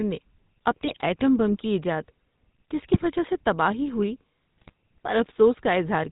نے اپنے atom bomb کی ایجاد، جس کی وجہ سے تباہی ہوئی، پر افسوس کا اظہار